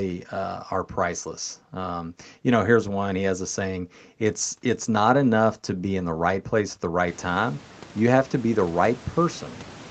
uh, are priceless. Um, you know, here's one. He has a saying: "It's it's not enough to be in the right place at the right time. You have to be the right person